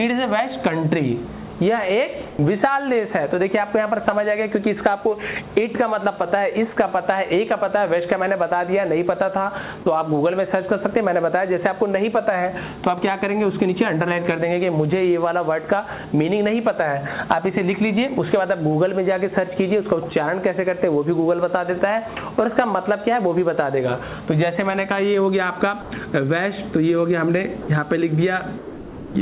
it is a vast country यह एक विशाल देश है तो देखिए आपको यहाँ पर समझ आ गया क्योंकि इसका आपको इट का मतलब पता है इसका पता है ए का पता है वेस्ट का मैंने बता दिया नहीं पता था तो आप गूगल में सर्च कर सकते हैं मैंने बताया जैसे आपको नहीं पता है तो आप क्या करेंगे उसके नीचे अंडरलाइन कर देंगे कि मुझे ये वाला वर्ड का मीनिंग नहीं पता है आप इसे लिख लीजिए उसके बाद आप गूगल में जाके सर्च कीजिए उसका उच्चारण कैसे करते हैं वो भी गूगल बता देता है और इसका मतलब क्या है वो भी बता देगा तो जैसे मैंने कहा ये हो गया आपका वेस्ट तो ये हो गया हमने यहाँ पे लिख दिया ये